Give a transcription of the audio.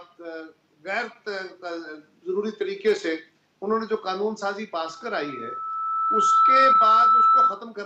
गैर ज़रूरी तरीके से उन्होंने जो कानून साजी पास कराई है उसके बाद उसको ख़त्म करना